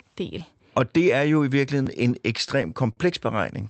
procentdel. Og det er jo i virkeligheden en ekstrem kompleks beregning,